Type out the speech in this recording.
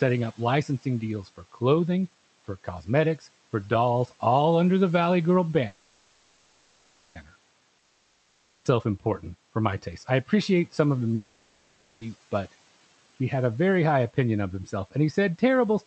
setting up licensing deals for clothing, for cosmetics, for dolls, all under the Valley Girl banner. self important for my taste. I appreciate some of the but he had a very high opinion of himself, and he said terrible